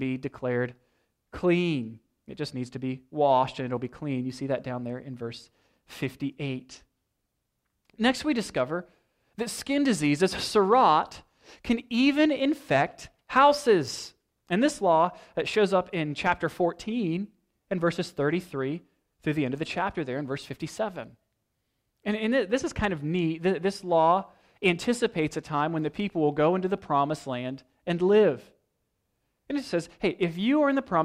be declared clean. It just needs to be washed and it'll be clean. You see that down there in verse 58. Next, we discover that skin diseases, sarat, can even infect houses. And this law that shows up in chapter 14 and verses 33 through the end of the chapter there in verse 57. And, and this is kind of neat. This law anticipates a time when the people will go into the promised land and live. And it says, hey, if you are in the promised